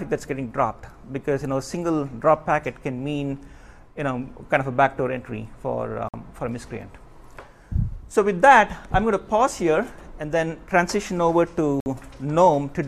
that's getting dropped? Because you know, a single drop packet can mean you know kind of a backdoor entry for um, for a miscreant. So with that, I'm going to pause here and then transition over to Noam to